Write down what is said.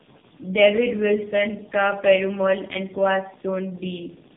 David Wilson Ka Perumal and Kwa Soon Bee